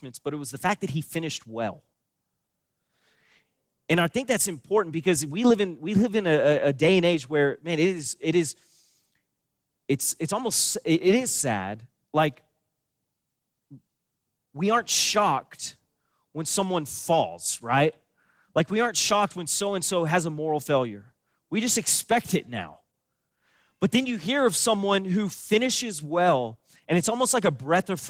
but it was the fact that he finished well. And I think that's important because we live in, we live in a, a day and age where, man, it is, it is it's it's almost it is sad like we aren't shocked when someone falls right like we aren't shocked when so and so has a moral failure we just expect it now but then you hear of someone who finishes well and it's almost like a breath of